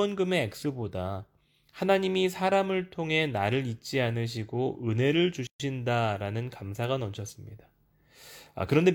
후원금의 액수보다 하나님이 사람을 통해 나를 잊지 않으시고 은혜를 주신다라는 감사가 넘쳤습니다. 아, 그런데